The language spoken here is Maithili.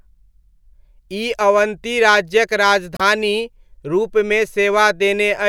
ई अवन्ती राज्यक राजधानी रूपमे सेवा देने